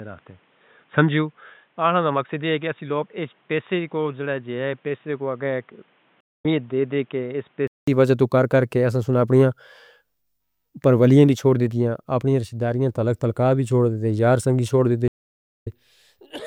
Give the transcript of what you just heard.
رہتے سمجھو آنا دا مقصد یہ کہ اس لوگ ایک پیسے کو امید دے دے کہ اس پیسے دی وجہ تو کر کر کے اساں سن اپنی پرولیاں دی چھوڑ دی دیاں اپنی رشداریاں تلاقہ بھی چھوڑ دی دیاں یار سنگی چھوڑ دی دیاں۔